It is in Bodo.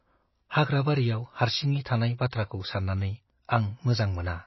हाग्राबारियाव हारसिङै थानाय बाथ्राखौ सान्नानै आं मोजां मोना।